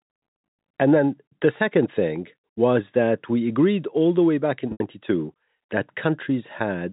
And then the second thing was that we agreed all the way back in 92 that countries had